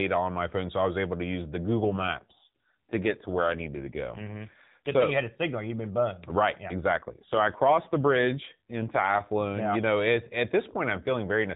data on my phone, so I was able to use the Google Maps to get to where I needed to go. Mm-hmm. Good so, thing you had a signal. You've been bugged. Right. Yeah. Exactly. So I crossed the bridge into Athlone. Yeah. You know, at this point, I'm feeling very